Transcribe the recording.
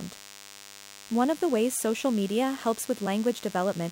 One of the ways social media helps with language development